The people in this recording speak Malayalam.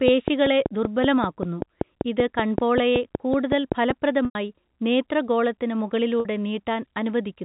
പേശികളെ ദുർബലമാക്കുന്നു, ഇത് കൺപോളയെ കൂടുതൽ ഫലപ്രദമായി നേത്രഗോളത്തിന് മുകളിലൂടെ നീട്ടാൻ അനുവദിക്കുന്നു.